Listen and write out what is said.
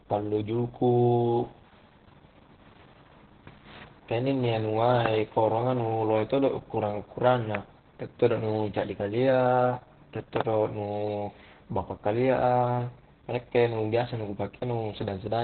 pallu juku' ka inni-inni anua koronga nu lohe todo ukkurang-ukkurang na, riek todo nu caddi kalea, riek todo nu bakka kalia a ka nakke nu biasa nu ku pakea sedang-sedang